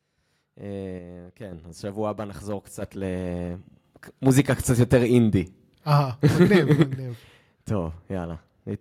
אה, uh, כן, אז שבוע הבא נחזור קצת למוזיקה קצת יותר אינדי. אהה, מגניב, מגניב. טוב, יאללה,